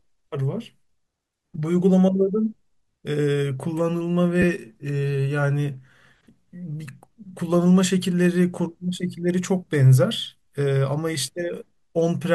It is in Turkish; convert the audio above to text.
uygulamalar var. Bu uygulamaların e, kullanılma ve e, yani bir- kullanılma şekilleri, kurulma şekilleri çok benzer. E, ama işte on-prem